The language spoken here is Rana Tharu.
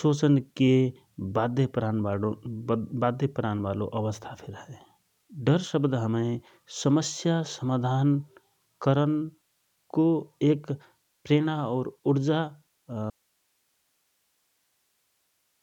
सोचनके बध्य पारनबालो आवस्था फिर हए । डर शब्द हमय समस्या समाधान करनको एक प्रेणा और उर्जा